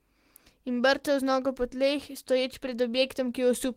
In brcal z nogo po tleh, stoječ pred objektom, ki osupne.